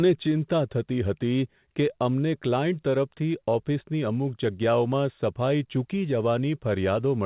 ચિંતા થતી હતી કે અમને ક્લાયન્ટ તરફથી ઓફિસની અમુક જગ્યાઓમાં સફાઈ ચૂકી જવાની ફરિયાદો